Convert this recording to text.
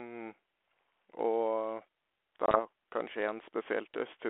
Og da kanskje igjen spesielt